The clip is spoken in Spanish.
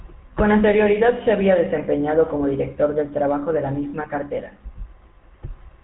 Con anterioridad se había desempeñado como director del Trabajo de la misma cartera.